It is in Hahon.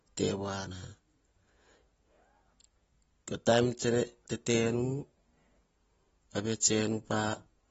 tevoana. Taim nene tetenu kavits tsuk enu pana